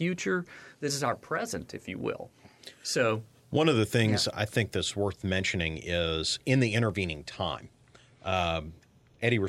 future. This is our present, if you will. So one of the things yeah. I think that's worth mentioning is in the intervening time, um, Eddie